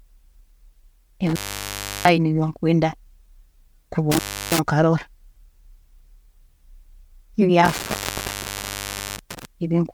ebi nibyo nkwenda kubungirayo nkarola, ebyafaayo